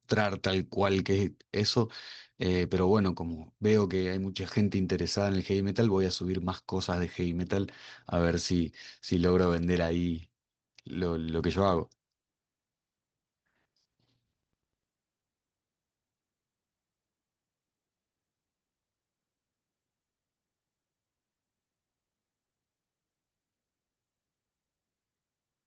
mostrar tal cual que es eso. Eh, pero bueno, como veo que hay mucha gente interesada en el heavy metal, voy a subir más cosas de heavy metal a ver si, si logro vender ahí lo, lo que yo hago.